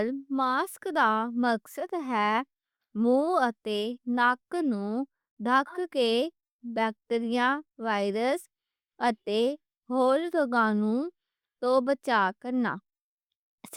ماسک دا مقصد ہے منہ اتے ناک نوں ڈھانپ کے بیکٹیریا، وائرس اتے پردوشن والی ہوا توں بچاؤ کرنا۔